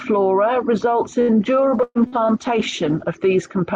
flora results in durable implantation of these